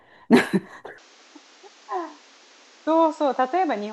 そうそう、例えば日